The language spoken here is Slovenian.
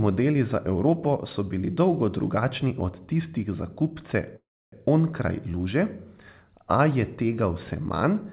modeli za Evropo so bili dolgo drugačni od tistih za kupce onkraj luže, a je tega vse manj,